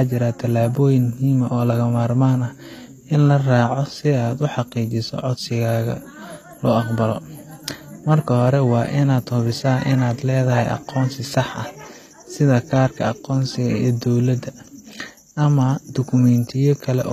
jira tillaabooyin muhiim ah oo lagama maarmaan ah in la raaco si aad u xaqiijiso in codsigaaga la aqbalo: Marka hore, waa inaad hubisaa inaad leedahay aqoonsi sax ah sida kaarka aqoonsiga ee dowladda ama dukumentiyo kale